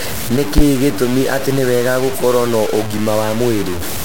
Nĩkĩĩ gĩtumi atĩ nĩwega gũkorũo na ũgima wa mwĩrĩ